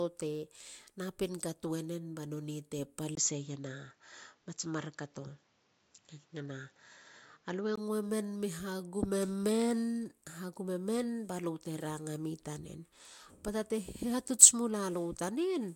mi tanen poate te hihatuts mula lu i tanen